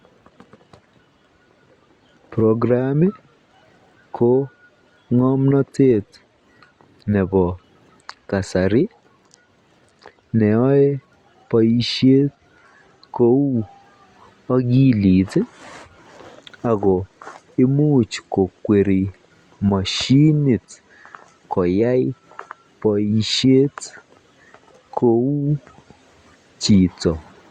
program ko ngomnotet nebo kasari neyoe boishet kou akilit ak ko imuch kokweri moshinit koyai boishet kou chito.